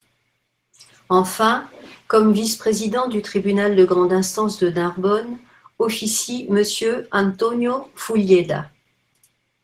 Enfin, comme vice-président du tribunal de grande instance de Narbonne officie Mr Antonio Fulleda.